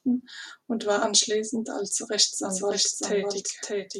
und war anschließend als Rechtsanwalt tätig.